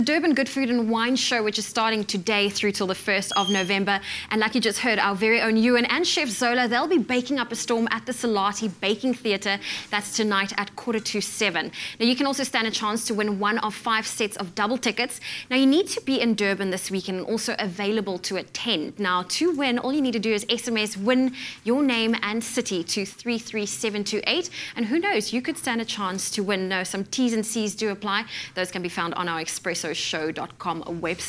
Durban Good Food and Wine Show, which is starting today through till the 1st of November. And like you just heard, our very own Ewan and Chef Zola, they'll be baking up a storm at the Salati Baking Theatre. That's tonight at quarter to seven. Now, you can also stand a chance to win one of five sets of double tickets. Now, you need to be in Durban this weekend and also available to attend. Now, to win, all you need to do is SMS WIN your name and city to 33728. And who knows, you could stand a chance to win. No, some T's and C's do apply apply. Those can be found on our expressoshow.com website.